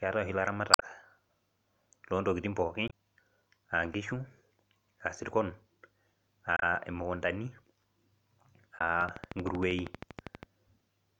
keetae oshi ilaramatak lontokiting pooki ankishu asirkon uh imukuntani uh inkuruei uh